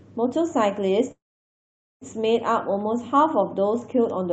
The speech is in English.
motorcyclists made up almost half of those killed on the